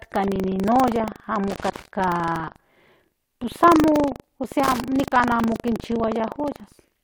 otkatka nin nin olla amo otkatka pues amo ósea nikan amo kinchihuaya uso